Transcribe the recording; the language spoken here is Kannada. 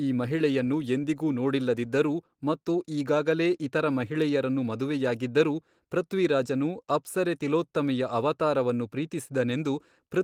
ಈ ಮಹಿಳೆಯನ್ನು ಎಂದಿಗೂ ನೋಡಿಲ್ಲದಿದ್ದರೂ ಮತ್ತು ಈಗಾಗಲೇ ಇತರ ಮಹಿಳೆಯರನ್ನು ಮದುವೆಯಾಗಿದ್ದರೂ, ಪೃಥ್ವಿರಾಜನು ಅಪ್ಸರೆ ತಿಲೋತ್ತಮೆಯ ಅವತಾರವನ್ನು ಪ್ರೀತಿಸಿದನೆಂದು